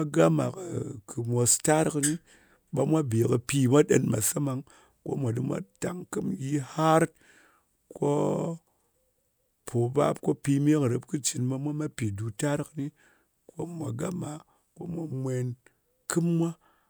gama khi mostar kini, ɓa mwa be ki pi mwa dan musaman ko mwa dim mwa tan kɨm ɗi har ko pobap ko pimi kɨ rip cin mwa mat pi dutar kɨni. Ko mwa gama, ko mwa mwen kɨm mwa